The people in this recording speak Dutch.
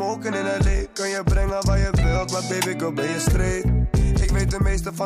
smoken in L.A. Kun je brengen waar je wilt, maar baby girl ben je straight de meeste van